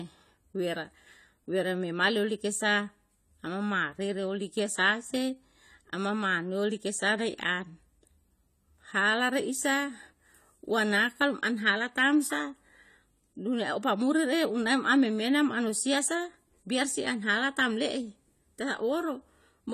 wera wera memalo likesa ama maarere oleke sase, ama maanoli ke sare a hala re isa wana ka um an hala tam sa duleopamuri re na an memena manusia sa biar si an hala tam le'e, tahaoro